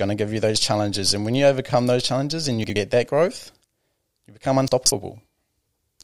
going to give you those challenges. And when you overcome those challenges and you get that growth, you become unstoppable.